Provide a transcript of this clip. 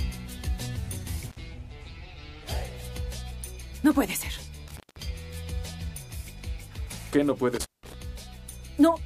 No puede ser. ¿Qué no puede No.